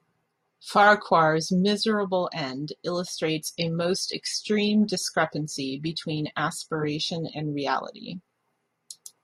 Farquhar's miserable end illustrates a most extreme discrepancy between aspiration and reality.